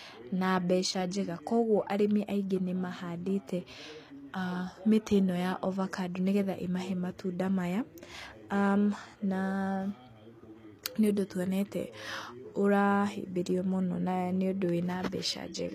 na mbeca njega koguo arĩmi aingĩ nĩmahandĩte mĩtĩ ĩno ya ovacado nĩgetha ĩmahe matunda maya. Na nĩũndũ tuonete ũrahĩmbĩrio mũno na nĩũndũ wĩna mbeca njega.